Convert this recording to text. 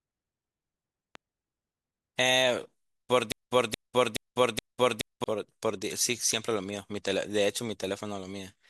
Eh, por por, por día, sí, siempre lo mío. Mi tele- de hecho, mi teléfono lo mío.